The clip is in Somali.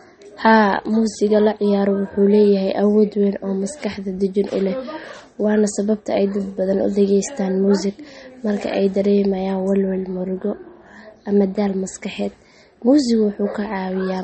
Haa muusiga la ciyaaro wuxuu leeyahay awood weyn oo maskaxda dejin u leh waana sababta ay dad badan u dhageystaan muusig marka ay dareemayaan walwal, murugo ama daal maskaxeed. Muusigu wuxuu ka caawiyaa